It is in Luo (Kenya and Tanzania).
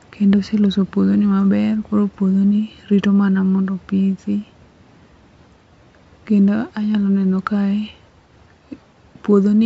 kendo oseloso puodhoni maber koro puodhoni rito mana mondo opithi. Kendo anyalo neno kae ,puodhoni